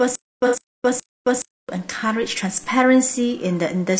encourage transparency in the